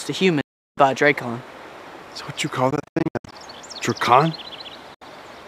to humans by a dracon. Is that what you call that thing? A dracon?